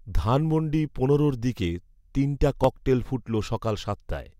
ধানমন্ডী পনেরোর দিকে তিনটা ককটেল ফুটলো সকাল সাতটায়